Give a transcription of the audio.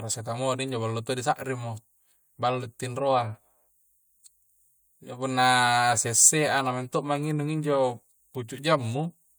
parasetamol injo ballo to di sa'ring mo ballo tindroa na punna se'seha a na maeng minto' ma nginung injo pucuk jammu